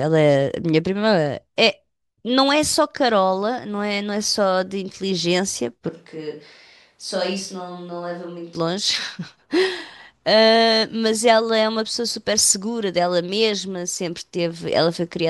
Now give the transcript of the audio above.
ela é a minha prima. É, não é só Carola, não é, não é só de inteligência, porque só isso não, não leva muito longe. Ah, mas ela é uma pessoa super segura dela mesma, sempre teve, ela foi criada